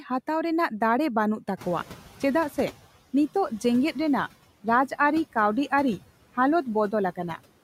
ᱦᱟᱛᱟᱣ ᱨᱮᱱᱟᱜ ᱫᱟᱲᱮ ᱵᱟᱱᱩᱜ ᱛᱟᱠᱚᱣᱟ᱾ ᱪᱮᱫᱟᱜ ᱥᱮ ᱱᱤᱛᱳᱝ ᱡᱮᱜᱮᱫ ᱨᱮᱱᱟᱜ ᱨᱟᱡᱽ ᱟᱨᱤ, ᱠᱟᱹᱣᱰᱤ ᱟᱨᱤ ᱦᱟᱞᱚᱛ ᱵᱚᱫᱚᱞ ᱟᱠᱟᱱᱟ᱾